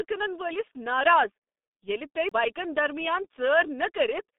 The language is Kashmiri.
کٕنن وٲلس ناراض ییٚلہ تمہِ بایكن درمیان ژٲر نہٕ كرِتھ